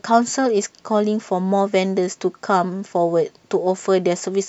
Council is calling for more vendors to come forward to offer their